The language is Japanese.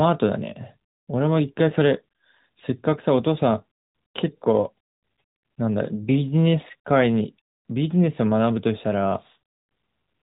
マートだね。俺も一回それ、せっかくさ、お父さん、結構、なんだ、ビジネス界に、ビジネスを学ぶとしたら、